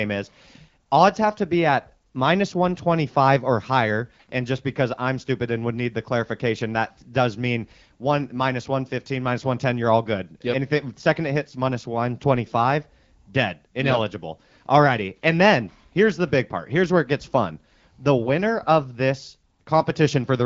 is. Odds have to be at minus 125 or higher and just because i'm stupid and would need the clarification that does mean one minus 115 minus 110 you're all good yep. anything second it hits minus 125 dead ineligible yep. alrighty and then here's the big part here's where it gets fun the winner of this competition for the